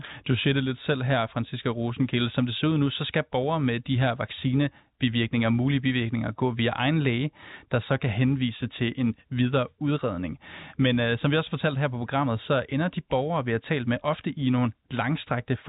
Du siger det lidt selv her, Francisca Rosenkilde. Som det ser ud nu, så skal borgere med de her vaccine bivirkninger, mulige bivirkninger, gå via egen læge, der så kan henvise til en videre udredning. Men øh, som vi også fortalte her på programmet, så ender de borgere, vi har talt med, ofte i nogle langstrækte